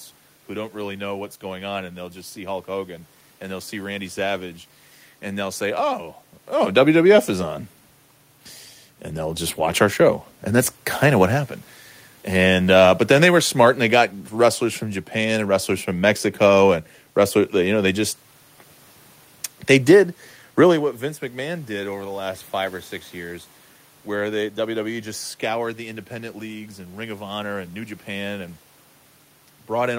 us who don't really know what's going on, and they'll just see Hulk Hogan and they'll see Randy Savage, and they'll say, "Oh, oh, WWF is on," and they'll just watch our show. And that's kind of what happened. And uh, but then they were smart and they got wrestlers from Japan and wrestlers from Mexico and wrestlers. You know, they just they did really what Vince McMahon did over the last five or six years, where the WWE just scoured the independent leagues and Ring of Honor and New Japan and brought in